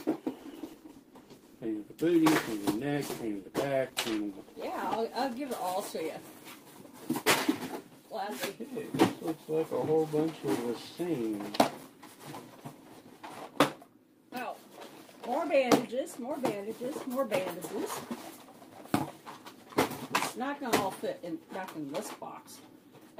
Pain in the booty, pain in the neck, pain in the back, pain in the... Yeah, I'll, I'll give it all to you. Lastly. Okay, this looks like a whole bunch of the same. Oh, more bandages, more bandages, more bandages. It's not going to all fit in back in this box.